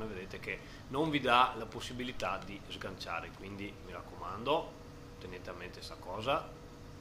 vedete che non vi dà la possibilità di sganciare, quindi mi raccomando tenete a mente questa cosa.